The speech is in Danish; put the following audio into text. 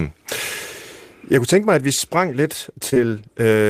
Jeg kunne tænke mig, at vi sprang lidt til øh,